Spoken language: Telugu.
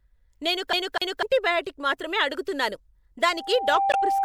నేనొక అంటీబయాటిక్ మాత్రమే అడుగుతున్నాను.దానికి డాక్టరు ప్రిస్క్రిప్షన్